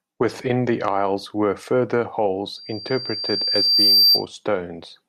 Within the aisles were further holes interpreted as being for stones.